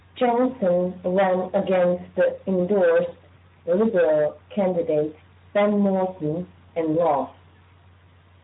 Jensen ran against the endorsed Liberal candidate Ben Morton and lost.